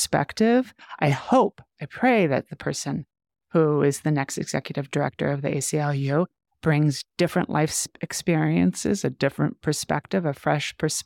perspective. I hope, I pray that the person who is the next executive director of the ACLU, brings different life experiences, a different perspective, a fresh